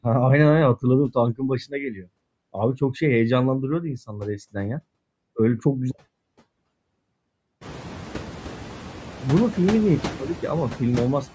Ha, aynen aynen hatırladım tankın başına geliyor. Abi çok şey heyecanlandırıyordu insanları eskiden ya. Öyle çok güzel. Bunun filmi niye çıkmadı ki? Ama film olmaz ki